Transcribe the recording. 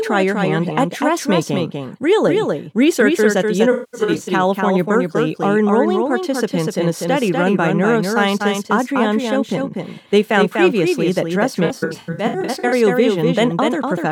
want to try your hand at dressmaking. Really, researchers at the University of California, Berkeley are enrolling participants in a study run by neuroscientist Adrian Chopin. They found previously that dressmakers had better stereo vision than other